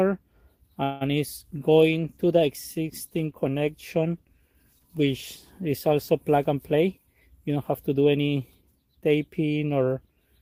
and is going to the existing connection which is also plug and play you don't have to do any taping or